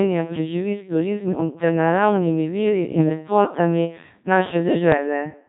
preživi s turizmom ter naravnimi viri in lepotami naše dežele.